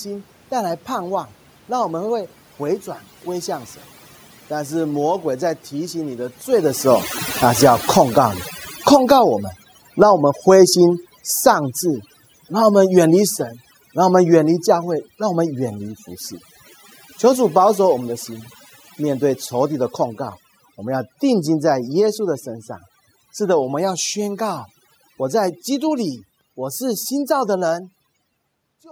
新，带来盼望，让我们会。回转归向神，但是魔鬼在提醒你的罪的时候，他是要控告你，控告我们，让我们灰心丧志，让我们远离神，让我们远离教会，让我们远离服侍。求主保守我们的心，面对仇敌的控告，我们要定睛在耶稣的身上。是的，我们要宣告：我在基督里，我是新造的人，旧